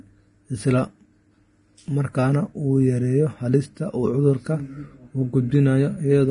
isla markaana uu yareeyo halista uu cudurka u gudbin karo dadka